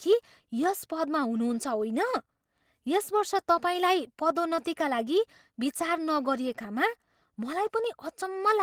यस पदमा हुनुहुन्छ होइन? यस वर्ष तपाईँलाई पदोन्नतिका लागि विचार नगरिएकामा मलाई पनि अचम्म